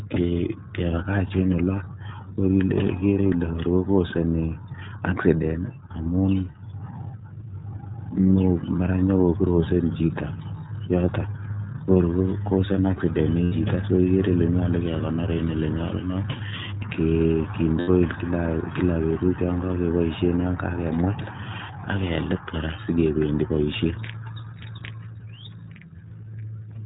kebagach en olon igere ile kor kokosoni aksiden mara nyongokirosen chito ko kor kokosoni aksiden en chito so igere ile nyolu kekonor en olenyolunot, kinde oil gila betut yon kokeboisien yang'akemwet ak kelit kora sigebendi boisiet.